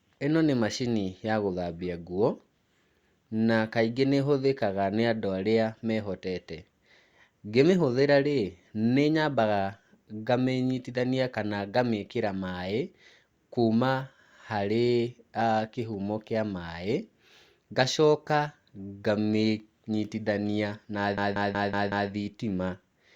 Ĩno nĩ macini ya gũthambia nguo, na kaingĩ nĩ ĩhũthĩkaga nĩ andũ arĩa mehotete. Ngĩmĩhũthĩra-rĩ, nĩnyambaga ngamĩnyitithania kana ngamĩkĩra maĩ, kuma harĩ kĩhumo kĩa maĩ. Ngacoka ngamĩnyitithania na thitima,